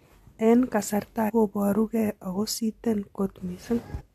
en kasarta koporu ge agositen kot missing.